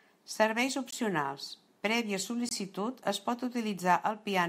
Serveis opcionals: prèvia sol·licitud, es pot utilitzar el piano